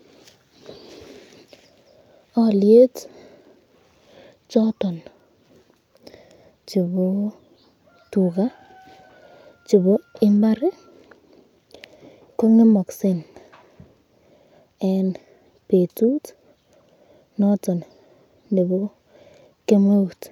Alyet choton chebo tuka chebo imbar kongemaksen eng betut noton nebo kemeut,